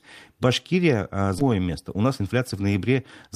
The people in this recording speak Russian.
Башкирия а, седьмое место. У нас инфляция в ноябре